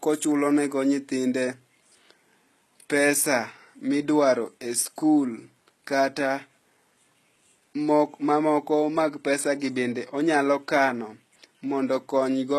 kochulo nego nyithinde pesa midwaro e skul, kata mamoko mag pesagi bende onyalo kano mondo oknygo